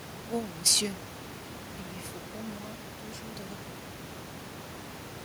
Oh ! monsieur ! il lui faut au moins deux jours de repos.